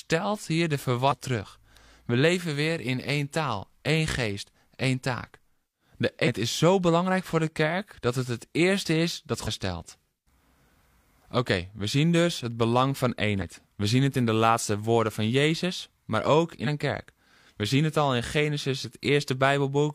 herstelt hier de verwarring terug. We leven weer in één taal, één geest, één taak. De eenheid is zo belangrijk voor de kerk dat het het eerste is dat herstelt. Oké, we zien dus het belang van eenheid. We zien het in de laatste woorden van Jezus, maar ook in zijn kerk. We zien het al in Genesis, het eerste Bijbelboek,